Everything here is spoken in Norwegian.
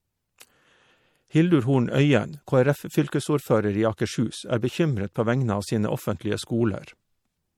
Hildur Horn Øien, KrF-fylkesordfører i Akershus, er bekymret på vegne av sine offentlige skoler.